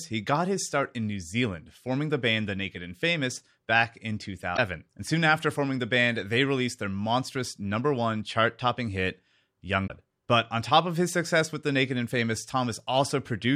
he got his start in New Zealand, forming the band The Naked and Famous back in 2007. And soon after forming the band, they released their monstrous number one chart topping hit, Young Blood. But on top of his success with The Naked and Famous, Thomas also produces